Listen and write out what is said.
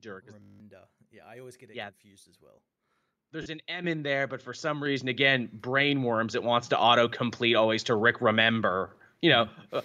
Remender. Yeah, I always get it yeah. confused as well. There's an M in there, but for some reason, again, brainworms. It wants to auto complete always to Rick Remember. You know, uh,